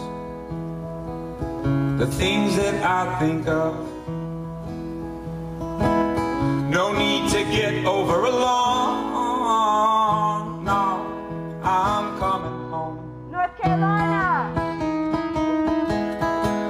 The things that I think of no need to get over alone. No, I'm coming home. North Carolina.